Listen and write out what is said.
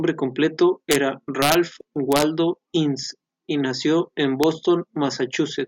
completo era Ralph Waldo Ince, y nació en Boston, Massachusetts.